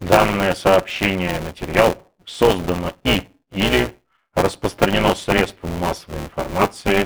Данное сообщение материал создано и или распространено средством массовой информации,